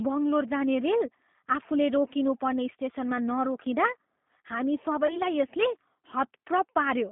बङ्गलोर जाने रेल आफूले रोकिनु पर्ने स्टेसनमा नरोकिँदा हामी सबैलाई यसले हतप्रभ पाऱ्यो।